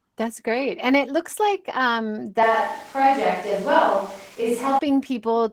That's great. And it looks like um, that project as well is helping people